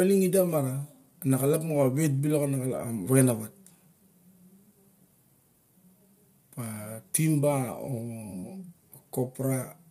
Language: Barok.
i ling i da ma na xalap mo wet bilok a na vexenawat. A timba a copra,